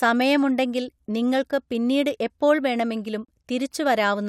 സമയമുണ്ടെങ്കിൽ നിങ്ങൾക്ക് പിന്നീട് എപ്പോൾ വേണമെങ്കിലും തിരിച്ചു വരാവുന്നതാണ്.